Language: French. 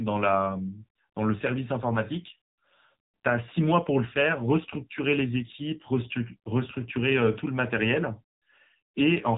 dans la, dans le service informatique. Tu as 6 mois pour le faire, restructurer les équipes, restru- restructurer euh, tout le matériel. Et en